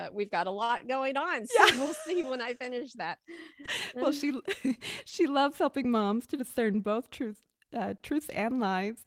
we've got a lot going on. So yeah. we'll see when I finish that. well, she she loves helping moms to discern both truths. Uh, truths and lies